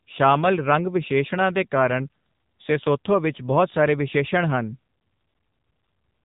ਸ਼ਾਮਲ ਰੰਗ ਵਿਸ਼ੇਸ਼ਣਾਂ ਦੇ ਕਾਰਨ ਸੇਸੋਥੋ ਵਿੱਚ ਬਹੁਤ ਸਾਰੇ ਵਿਸ਼ੇਸ਼ਣ ਹਨ।